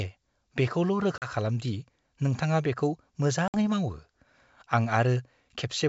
बेखौल' रोखा खालाम दि नोंथाङा बेखौ मोजाङै मावो। आं आरो खेबसेबाव